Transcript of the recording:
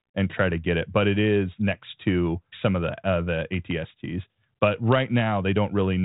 and try to get it, but it is next to some of the uh, the ATSTs. But right now, they don't really